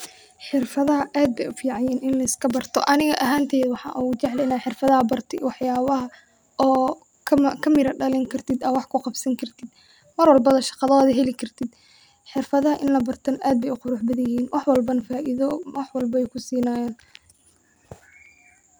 Xirfadaha aad beey ufican yihiin in liska barto aniga ahanteyda waxaan ugu jeclahay inaan xirfadaha barto wax yaabaha oo kamira dalin kartid aad wax kuqabsan kartid, marwalbo shaqadooda heli kartid, xirfadaha aad beey uqurux badan yihiin wax walbo faaido wax walbo waay kusinaayan.